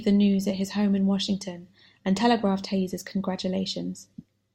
the news at his home in Washington and telegraphed Hayes his congratulations.